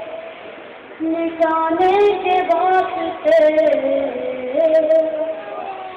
मिटाने के वास्ते